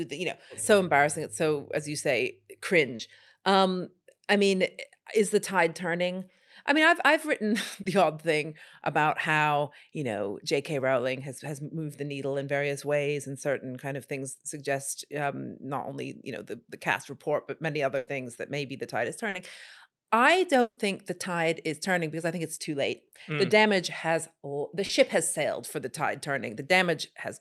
the, you know so mm-hmm. embarrassing it's so as you say cringe um i mean is the tide turning I mean, I've I've written the odd thing about how you know J.K. Rowling has has moved the needle in various ways, and certain kind of things suggest um, not only you know the the Cass report, but many other things that maybe the tide is turning. I don't think the tide is turning because I think it's too late. Mm. The damage has, the ship has sailed for the tide turning. The damage has